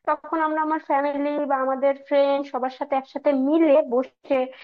তখন আমরা আমার ফ্যামিলি বা আমাদের ফ্রেন্ড সবার সাথে একসাথে মিলে বসে